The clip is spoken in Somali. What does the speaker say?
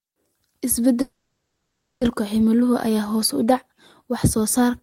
Isbeddelka cimilada ayaa hoos u dhigay wax soo saarka